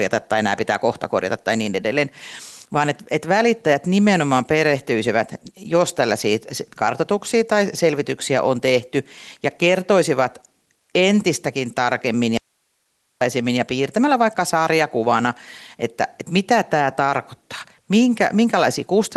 tai nämä pitää kohta korjata tai niin edelleen vaan että et välittäjät nimenomaan perehtyisivät, jos tällaisia kartoituksia tai selvityksiä on tehty ja kertoisivat entistäkin tarkemmin ja yksityiskohtaisemmin ja piirtämällä vaikka sarjakuvana, että, että mitä tämä tarkoittaa, minkä, minkälaisia